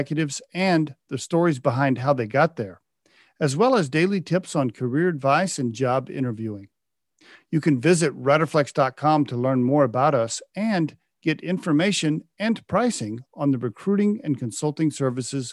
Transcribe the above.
executives, and the stories behind how they got there, as well as daily tips on career advice and job interviewing. You can visit riderflex.com to learn more about us and get information and pricing on the recruiting and consulting services